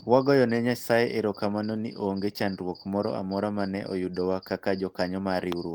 wagoyo ne nyasaye eromamano ni onge chandruok moro amora mane oyudowa kaka jokanyo mar riwruok